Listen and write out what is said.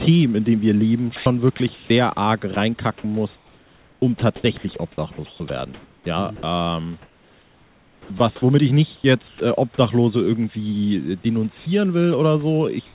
System, in dem wir leben, schon wirklich sehr arg reinkacken musst, um tatsächlich obdachlos zu werden. Ja, mhm. ähm, was, womit ich nicht jetzt äh, Obdachlose irgendwie denunzieren will oder so. Ich